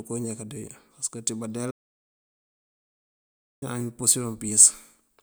koo njá këndee wí pasëk ţí bandeela ñaan pursirun pëyës,